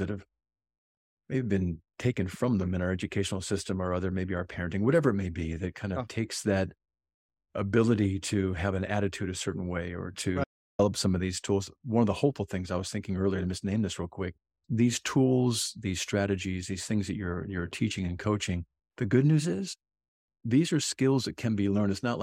that have maybe been taken from them in our educational system or other, maybe our parenting, whatever it may be, that kind of oh. takes that ability to have an attitude a certain way or to right. develop some of these tools. One of the hopeful things I was thinking earlier, to misname this real quick, these tools, these strategies, these things that you're you're teaching and coaching. The good news is these are skills that can be learned. It's not